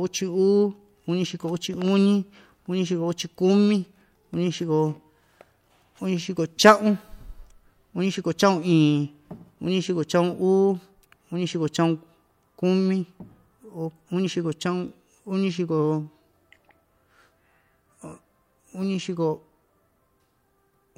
uchi uu, uñixiko uchi uñi, uñixiko uchi kumi, uñixiko uñixiko cha'un, uñixiko cha'un iin, uñixiko cha'un uu, uñixiko cha'un kumi, uñixiko cha'un, uñixiko uñixiko,